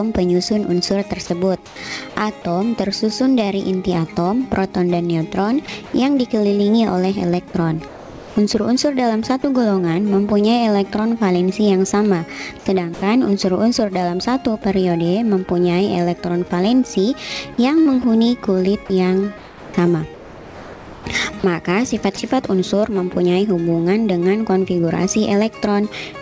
penyusun unsur tersebut. Atom tersusun dari inti atom, proton, dan neutron yang dikelilingi oleh elektron. Unsur-unsur dalam satu golongan mempunyai elektron valensi yang sama, sedangkan unsur-unsur dalam satu periode mempunyai elektron valensi yang menghuni kulit yang sama. Maka sifat-sifat unsur mempunyai hubungan dengan konfigurasi elektron,